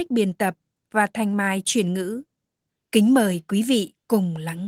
trách biên tập và Thanh Mai chuyển ngữ. Kính mời quý vị cùng lắng